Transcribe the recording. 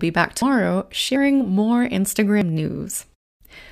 be back tomorrow sharing more Instagram news.